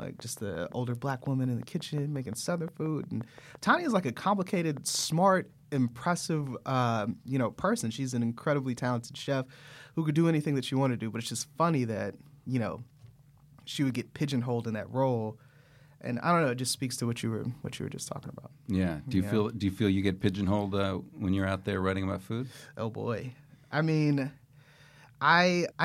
like just the older black woman in the kitchen making Southern food. And Tanya is like a complicated, smart, impressive, uh, you know, person. She's an incredibly talented chef who could do anything that she wanted to do. But it's just funny that you know she would get pigeonholed in that role and I don't know. It just speaks to what you were what you were just talking about. Yeah. Do you, feel Do you feel you get pigeonholed uh, when you're out there writing about food? Oh boy. I mean, I I